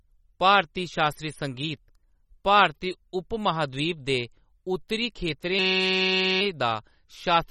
भारती शास्त्री संगीत भारती उपमहाद्वीप दे उत्तरी खेतरें दा शास्त्री